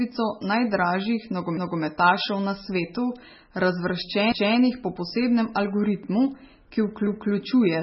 najdražjih nogometašev na svetu, razvrščenih po posebnem algoritmu, ki vključuje